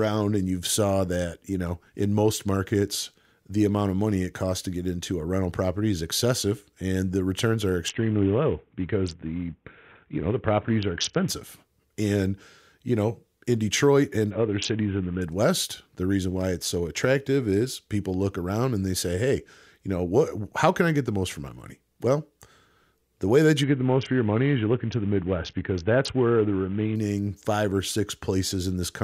around and you've saw that you know in most markets the amount of money it costs to get into a rental property is excessive and the returns are extremely low because the you know the properties are expensive and you know in Detroit and other cities in the Midwest, the reason why it's so attractive is people look around and they say, "Hey, you know, what how can I get the most for my money?" Well, the way that you get the most for your money is you look into the Midwest because that's where the remaining five or six places in this